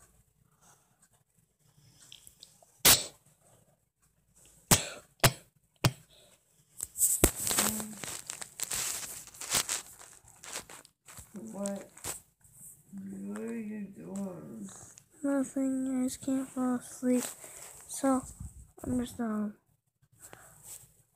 are you doing? Nothing. I just can't fall asleep. So, I'm just, um,